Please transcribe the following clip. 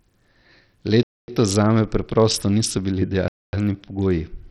Letos zame preprosto niso bili idealni pogoji.